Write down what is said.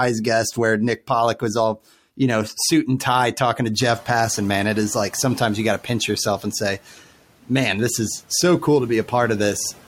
guest where Nick Pollack was all, you know, suit and tie talking to Jeff Passan, man. It is like sometimes you got to pinch yourself and say, man, this is so cool to be a part of this